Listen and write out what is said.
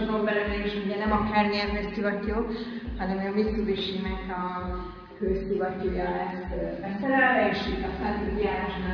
azon belül is ugye nem akármilyen hőszivattyú, hanem a mitsubishi a hőszivattyúja lesz beszerelve, és itt a fenti kiállásnál